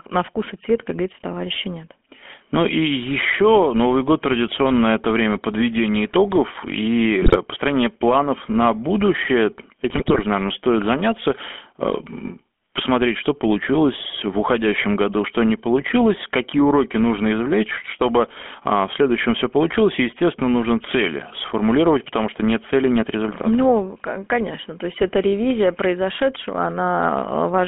на вкус и цвет, как говорится, товарища нет. Ну и еще Новый год традиционно это время подведения итогов и э, построения планов на будущее. Этим тоже, наверное, стоит заняться. Э, посмотреть, что получилось в уходящем году, что не получилось, какие уроки нужно извлечь, чтобы а, в следующем все получилось. И, естественно, нужно цели сформулировать, потому что нет цели, нет результата. Ну, конечно. То есть эта ревизия произошедшего, она а,